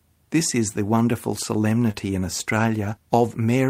This is the wonderful solemnity in Australia of Mary,